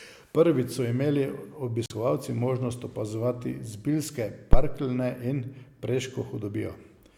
Prvič so imeli obiskovalci možnost opazovati Zbiljske parkeljne in Preško hudobijo.